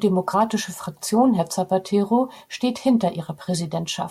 Demokratische Fraktion, Herr Zapatero, steht hinter Ihrer Präsidentschaft.